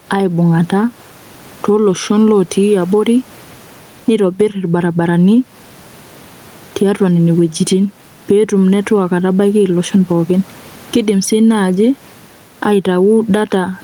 aibung'ata tooloshon lotii abori, neitovir irbaribarani, tiatua nene weujitin. pee etum network atabaiki iloshon pookin. keidim sii naaji, aitau